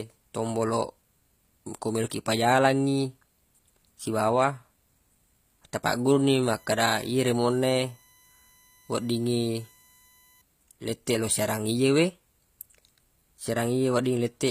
tomboloq ku meloq kiq payalangngi sibawa tapagguruni makkada ye remoq na e weddingngi letteq lo siarangi yewe siarang ye wedding letteq